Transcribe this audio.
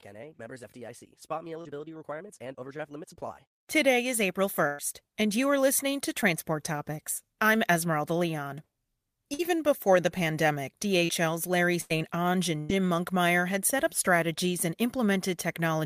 N.A. Members FDIC. Spot me eligibility requirements and overdraft limits apply. Today is April 1st, and you are listening to Transport Topics. I'm Esmeralda Leon. Even before the pandemic, DHL's Larry St. Ange and Jim Monkmeyer had set up strategies and implemented technology